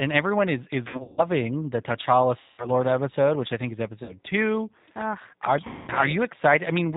and everyone is is loving the T'Challa Lord episode, which I think is episode two. Oh, I, are, wait. are you excited? I mean,